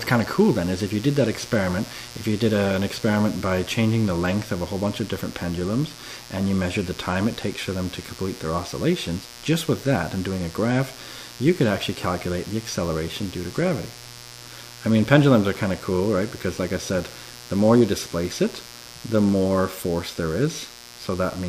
kind of cool then is if you did that experiment, if you did a, an experiment by changing the length of a whole bunch of different pendulums and you measured the time it takes for them to complete their oscillations, just with that and doing a graph, you could actually calculate the acceleration due to gravity. I mean, pendulums are kind of cool, right? Because, like I said, the more you displace it, the more force there is. So that means